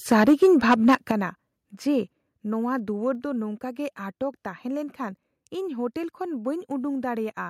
ᱥᱟᱹᱨᱤᱜᱮᱧ ᱵᱷᱟᱵᱽᱱᱟᱜ ᱠᱟᱱᱟ ᱡᱮ ᱱᱚᱣᱟ ᱫᱩᱣᱟᱹᱨ ᱫᱚ ᱱᱚᱝᱠᱟ ᱜᱮ ᱟᱴᱚᱠ ᱛᱟᱦᱮᱸ ᱞᱮᱱᱠᱷᱟᱱ ᱤᱧ ᱦᱳᱴᱮᱞ ᱠᱷᱚᱱ ᱵᱟᱹᱧ ᱩᱰᱩᱠ ᱫᱟᱲᱮᱭᱟᱜᱼᱟ